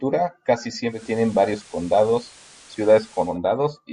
casi siempre tienen varios condados, ciudades-condados y